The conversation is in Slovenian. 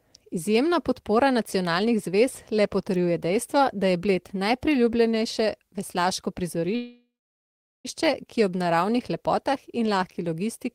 Izjemna podpora nacionalnih zvez le potrjuje dejstvo, da je Bled najpriljubljenejše veslaško prizorišče, ki ob naravnih lepotah in lahki logistiki